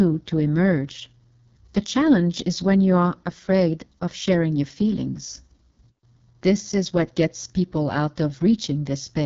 to emerge. The challenge is when you are afraid of sharing your feelings. This is what gets people out of reaching this